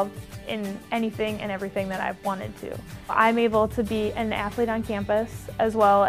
in anything and everything that I've wanted to. I'm able to be an athlete on campus as well